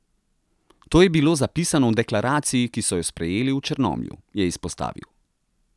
To je bilo zapisano v deklaraciji, ki so jo sprejeli v Črnomlju, je izpostavil.